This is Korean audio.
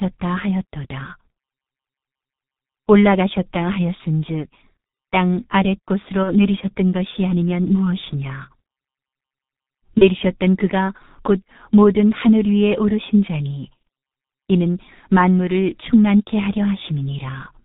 주셨다 하였도다. 올라가셨다 하였은즉 땅 아랫곳으로 내리셨던 것이 아니면 무엇이냐. 내리셨던 그가 곧 모든 하늘 위에 오르신 자니 이는 만물을 충만케 하려 하심이니라.